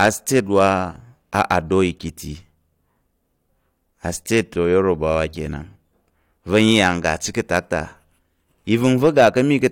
astate wa adoyi astate oyuroba kenan va̱ iya n ga chit ka̱ atak, i va̱ngva̱ ga ká̱ mi ka̱